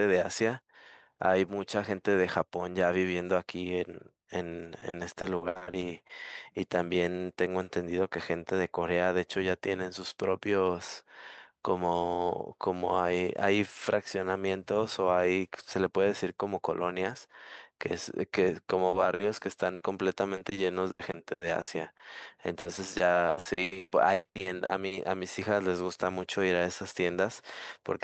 de Asia. Hay mucha gente de Japón ya viviendo aquí en, en, en este lugar y, y también tengo entendido que gente de Corea, de hecho, ya tienen sus propios como, como hay, hay fraccionamientos o hay, se le puede decir como colonias, que es, que como barrios que están completamente llenos de gente de Asia. Entonces ya sí, pu- hay tiendas, a mí, a mis hijas les gusta mucho ir a esas tiendas porque